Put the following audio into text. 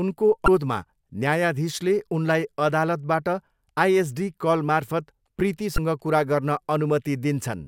उनको अनुरोधमा, न्यायाधीशले उनलाई अदालतबाट आइएसडी कलमार्फत प्रीतिसँग कुरा गर्न अनुमति दिन्छन्।